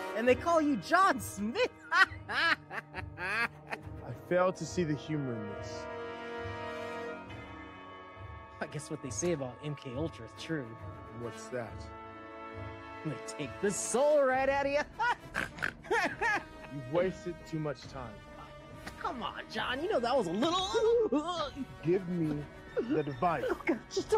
And they call you John Smith. I fail to see the humor in this. I guess what they say about MK Ultra is true. What's that? They take the soul right out of you. You've wasted too much time. Come on, John. You know that was a little. Give me the device. Oh God! Just